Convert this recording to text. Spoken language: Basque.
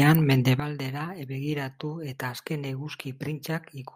mendebaldera begiratu eta azken eguzki printzak